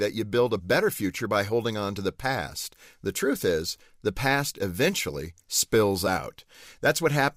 that you build a better future by holding on to the past. The truth is, the past eventually spills out. That's what happened